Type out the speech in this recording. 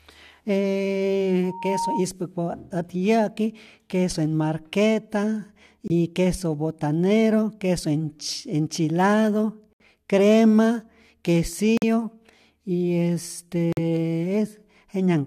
J queso ispäkpapa't ät yä'ki, queso en marqueta, y queso botanero, queso enchi enchilado, crema, quesillo y este es, jenyanhkä'.